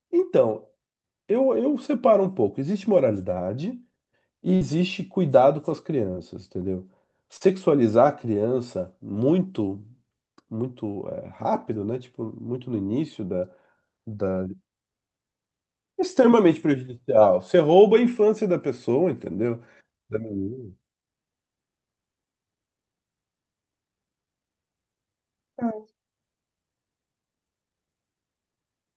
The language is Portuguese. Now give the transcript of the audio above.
Então, eu, eu separo um pouco. Existe moralidade e existe cuidado com as crianças, entendeu? Sexualizar a criança muito, muito é, rápido, né? Tipo, muito no início da, da... Extremamente prejudicial. Você rouba a infância da pessoa, entendeu? Da menina. É,